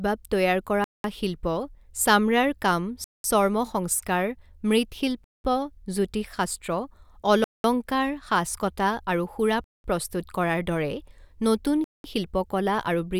আচবাব তৈয়াৰ কৰা শিল্প, চামৰাৰ কাম, চৰ্মসংস্কাৰ, মৃৎশিল্প, জ্যোতিষশাস্ত্ৰ, অলংকাৰ, সাঁচ কটা আৰু সুৰা প্ৰস্তুত কৰাৰ দৰে নতুন শিল্পকলা আৰু